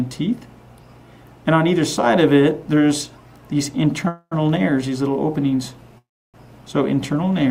teeth. And on either side of it, there's these internal nares, these little openings. So internal